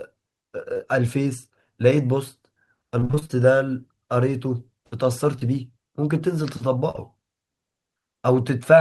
آه، آه، الفيس لقيت بوست البوست ده قريته اتأثرت بيه ممكن تنزل تطبقه او تتفاعل